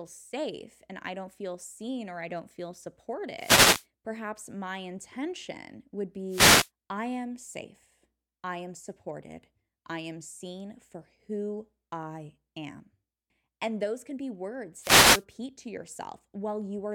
safe and I don't feel seen or I don't feel supported, perhaps my intention would be I am safe. I am supported. I am seen for who I am. And those can be words that you repeat to yourself while you are